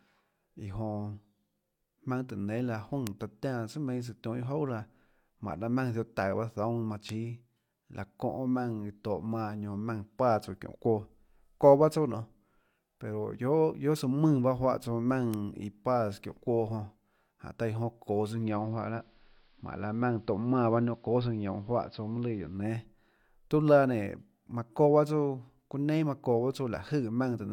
nénâ laã juønè taã tiánã tsùà meinhâ tionhâ iâ jouà laã jmánhå laã maùnã ziohå taùå zoúnâ manã chíâ laã çóhã maùnã tohå manã ñaonã oã maùnã páã tsouã çiónhå çuoã koå pahâ tsouã nonê pero guiohà tsøã mùnã paâ juáhã tsouã maùnã iã pásã çióhå çuoã jánhå taã iã onã çoå tsøã ñounhå juáhã jmánhå laã aùnã tohå manã líã çóâ tsøã ñounhå juáhå tsouã mønâ lùã guióhå nénâ tiuâ laã nénå manã